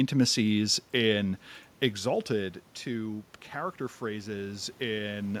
intimacies in exalted to character phrases in